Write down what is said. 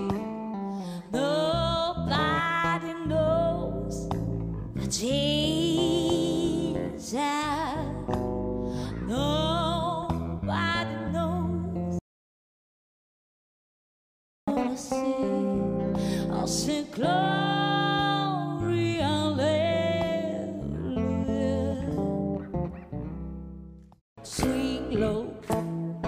Nobody knows. I